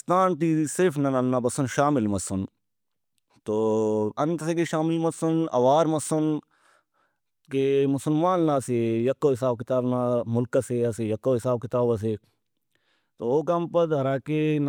پاکستان ٹی صرف نن ہنا بسُن شامل مسُن تو انت سے کہ شامل مسُن اوار مسُن کہ مسلمان نا اسہ یکہ او حساب کتاب نا مُلک سے اسہ یکہ او حساب کتاب سے تو اوکان پد ہراکہ